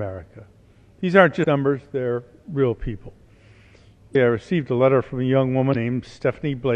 America. These aren't just numbers, they're real people. I received a letter from a young woman named Stephanie